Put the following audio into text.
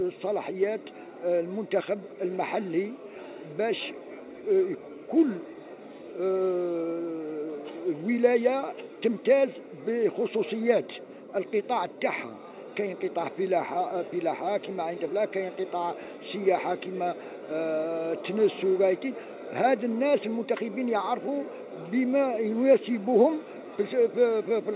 صلاحيات المنتخب المحلي باش آه، كل آه، ولايه تمتاز بخصوصيات القطاع تاعها كاين قطاع فلاحه فلاحه كما عند فلاح كاين قطاع سياحه كما آه تنس وغايتي هاد الناس المنتخبين يعرفوا بما يناسبهم في